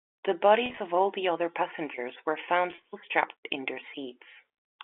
The bodies of all the other passengers were found still strapped in their seats.